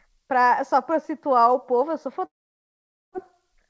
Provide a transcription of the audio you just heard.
Pra, só para situar o povo, eu sou